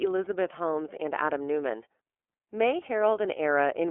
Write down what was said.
Elizabeth Holmes and Adam Neumann may herald an era in